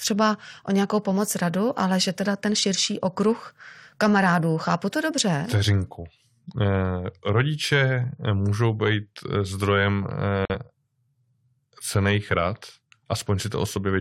třeba o nějakou pomoc radu, ale že teda ten širší okruh kamarádů, chápu to dobře? Vteřinku. Eh, rodiče eh, můžou být zdrojem cených rad, aspoň si to o sobě